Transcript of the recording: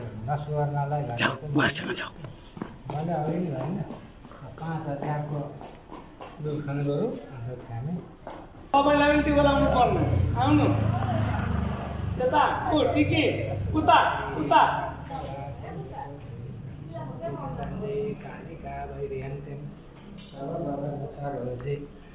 नसु गर्नलाई मैले अघि नै भएन पाँच हजारको दुध खाने गरौँ दुध खाने तपाईँलाई पनि त्यो बोलाउनु पर्ने आउनु यता ऊ टिकी उता उता भइरहेको